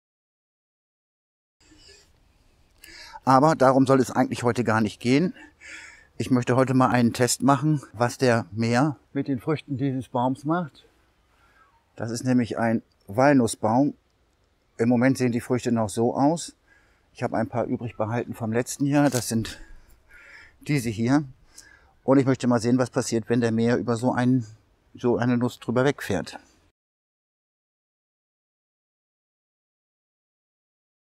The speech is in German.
Aber darum soll es eigentlich heute gar nicht gehen. Ich möchte heute mal einen Test machen, was der Meer mit den Früchten dieses Baums macht. Das ist nämlich ein Walnussbaum. Im Moment sehen die Früchte noch so aus. Ich habe ein paar übrig behalten vom letzten Jahr. Das sind diese hier. Und ich möchte mal sehen, was passiert, wenn der Meer über so einen so eine Nuss drüber wegfährt.